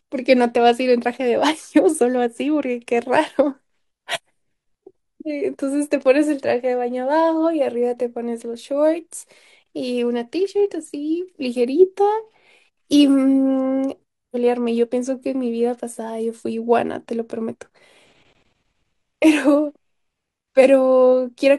porque no te vas a ir en traje de baño solo así, porque qué raro. Eh, Entonces te pones el traje de baño abajo y arriba te pones los shorts y una t-shirt así ligerita. Y mm, solearme. Yo pienso que en mi vida pasada yo fui iguana, te lo prometo. Pero Pero quiera